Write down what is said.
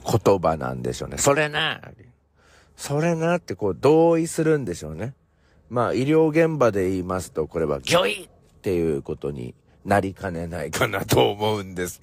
言葉なんでしょうね。それなそれなってこう、同意するんでしょうね。まあ、医療現場で言いますと、これは、ギョイっていうことになりかねないかなと思うんです